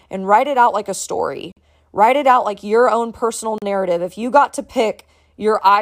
and write it out like a story. Write it out like your own personal narrative. If you got to pick your